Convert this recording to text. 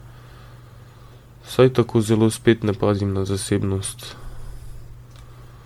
Saj tako zelo spet ne pazim na zasebnost.